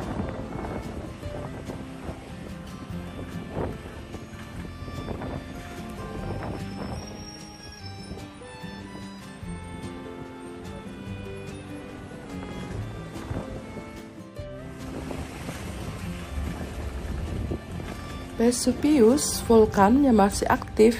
Vesuvius, vulkan yang masih aktif